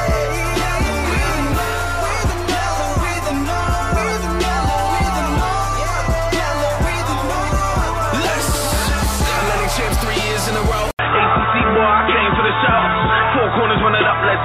show. Four corners running up, let's